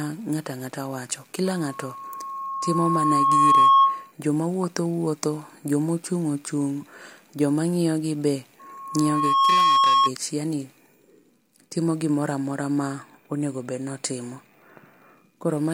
ng'ato ang'ata wach kila ng'ato timo mana gire, jo ma wuotho wuotho , jo ma ochung ochung, jo ma ngiyo be ngiyo gi kila ng'ato odich yaani timo gi moro amora ma onego bed ni otimo. Koro magi